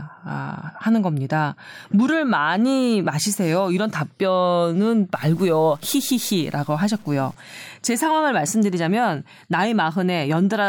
아, 하는 겁니다. 물을 많이 마시세요. 이런 답변은 말고요. 히히히라고 하셨고요. 제 상황을 말씀드리자면 나이 마흔에 연달아